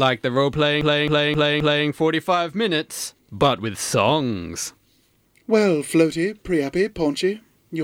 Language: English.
like the role playing 45 minutes, but with songs. Well, Floaty, Priapi, Paunchy, you're